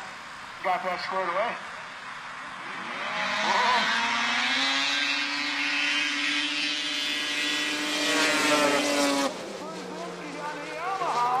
Got that squared away.